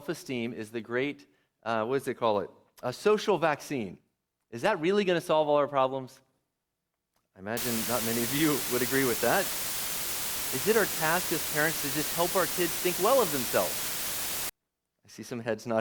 esteem is the great, uh, what does it call it? A social vaccine. Is that really going to solve all our problems? I imagine not many of you would agree with that. Is it our task as parents to just help our kids think well of themselves? I see some heads nodding